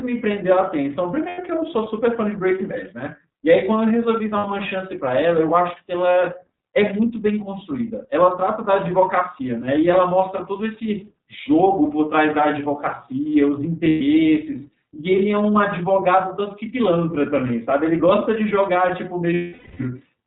me prendeu a atenção, primeiro que eu sou super fã de Breaking Bad, né? E aí quando eu resolvi dar uma chance para ela, eu acho que ela é muito bem construída. Ela trata da advocacia, né? E ela mostra todo esse jogo por trás da advocacia, os interesses. E ele é um advogado tanto que pilantra também, sabe? Ele gosta de jogar tipo meio sujo.